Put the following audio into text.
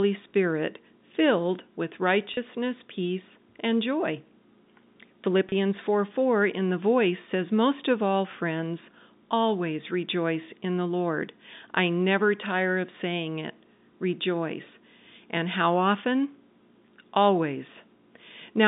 Spirit, filled with righteousness, peace, and joy." Philippians four four in the Voice says, "Most of all, friends, Always rejoice in the Lord. I never tire of saying it. Rejoice. And how often? Always.